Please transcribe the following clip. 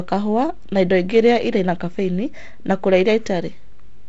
kahũa na ĩndo ĩngĩ ĩre na kafeĩnĩ na kũrĩa ĩrĩa ĩtarĩ